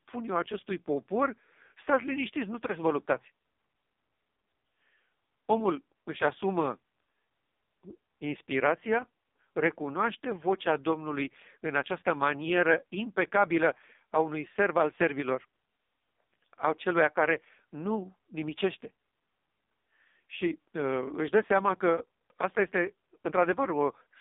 spun eu acestui popor, stați liniștiți, nu trebuie să vă luptați. Omul își asumă inspirația recunoaște vocea Domnului în această manieră impecabilă a unui serv al servilor, a celuia care nu nimicește. Și uh, își dă seama că asta este într-adevăr o